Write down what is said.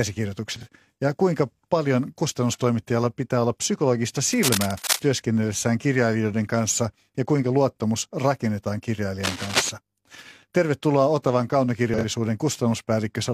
käsikirjoitukset. Ja kuinka paljon kustannustoimittajalla pitää olla psykologista silmää työskennellessään kirjailijoiden kanssa ja kuinka luottamus rakennetaan kirjailijan kanssa. Tervetuloa Otavan kaunokirjallisuuden kustannuspäällikkö